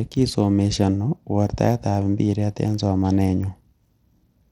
kisomeshano wortaet ab mpiret eng somanennyu.